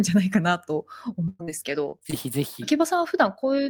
んじゃないかなと思うんですけど。ぜひぜひ。秋葉さんは普段こういう